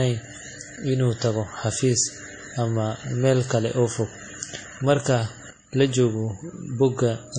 inuu tago xafiis ama meel kale oo fog. Marka la galo bogga